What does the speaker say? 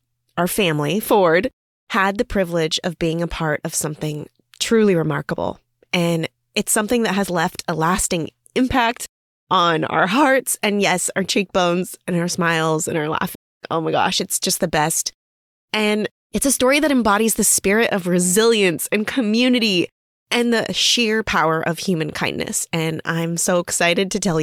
our family, Ford, had the privilege of being a part of something truly remarkable. And it's something that has left a lasting impact on our hearts and, yes, our cheekbones and our smiles and our laughing. Oh my gosh, it's just the best. And it's a story that embodies the spirit of resilience and community and the sheer power of human kindness. And I'm so excited to tell